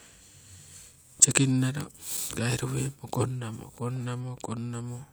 seeking ngaro kairuwemmo konnamo. Konnamo, konnamo